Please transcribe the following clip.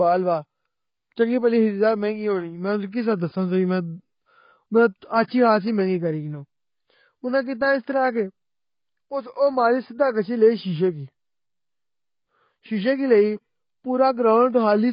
بال وا چنگی بلی مہنگی ہونی میں اسکی کس طرح دساں تُکی میں, میں اچھی خاصی مہنگی کری گینو۔ اوناں کیتا اِس طرح کہ اُس ماری سدّا گچھی لئی شیشے کی۔ شیشے کی لئی, پورا گراؤنڈ خالی